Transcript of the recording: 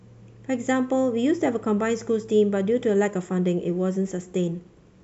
for example we used to have a combined schools team but due to a lack of funding it wasn't sustained